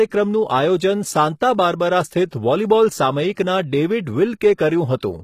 કાર્યક્રમનું આયોજન Santa Barbara સ્થિત વોલીબોલ સામાયિકના ડેવિડ વિલ્કે કર્યું હતું.